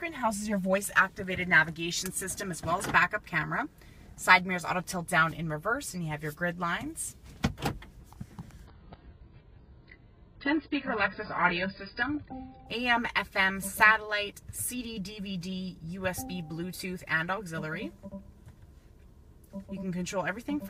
houses your voice activated navigation system as well as backup camera. Side mirrors auto tilt down in reverse and you have your grid lines. 10 speaker Lexus audio system, AM, FM, satellite, CD, DVD, USB, Bluetooth, and auxiliary. You can control everything